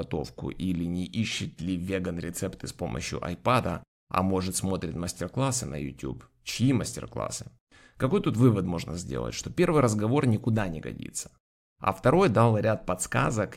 готовку или не ищет ли веган рецепты с помощью айпада, а может смотрит мастер-классы на YouTube. Чьи мастер-классы? Какой тут вывод можно сделать, что первый разговор никуда не годится. А второй дал ряд подсказок,